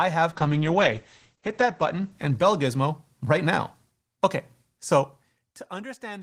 I have coming your way. Hit that button and bell gizmo right now. Okay, so to understand